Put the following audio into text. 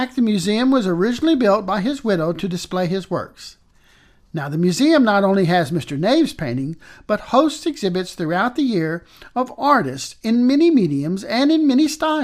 the museum was originally built by his widow to display his works. Now, the museum not only has Mr. Nave's painting, but hosts exhibits throughout the year of artists in many mediums and in many